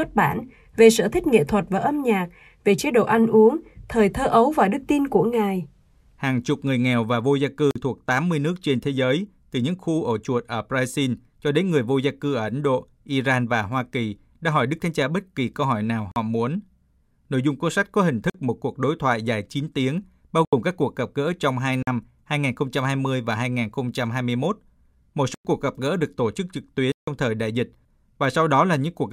xuất bản về sở thích nghệ thuật và âm nhạc, về chế độ ăn uống, thời thơ ấu và đức tin của Ngài. Hàng chục người nghèo và vô gia cư thuộc 80 nước trên thế giới, từ những khu ổ chuột ở Brazil cho đến người vô gia cư ở Ấn Độ, Iran và Hoa Kỳ đã hỏi Đức Thánh Cha bất kỳ câu hỏi nào họ muốn. Nội dung cuốn sách có hình thức một cuộc đối thoại dài 9 tiếng, bao gồm các cuộc gặp gỡ trong 2 năm 2020 và 2021. Một số cuộc gặp gỡ được tổ chức trực tuyến trong thời đại dịch – và sau đó là những cuộc